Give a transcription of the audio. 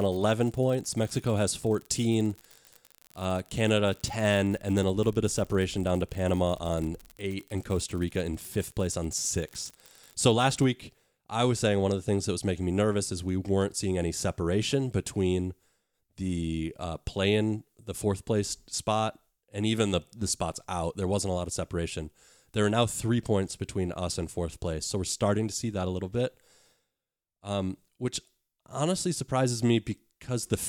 11 points. Mexico has 14, uh, Canada 10, and then a little bit of separation down to Panama on 8 and Costa Rica in fifth place on 6. So last week I was saying one of the things that was making me nervous is we weren't seeing any separation between the uh, play in the fourth place spot and even the the spots out. There wasn't a lot of separation. There are now three points between us and fourth place, so we're starting to see that a little bit, um, which honestly surprises me because the